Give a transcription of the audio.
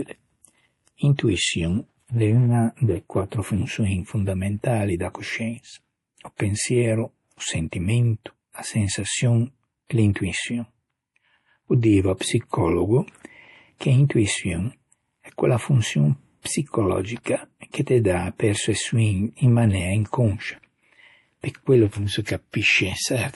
Intoiçion a l'é uña de quattro fonçioin fondamentali da cosciensa. O pensiero, o sentimento, a sensaçion, l'intoiçion. O diva o psicologo che intoiçion a l'é quella fonçion psicologica che te dà perçeçioin in mainea incònscia e quello che no se capisce in çerte